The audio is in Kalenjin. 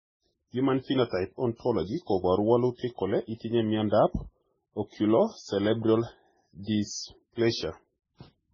Human Phenotype Ontology koporu wolutik kole itinye Miondap Oculo cerebral dysplasia?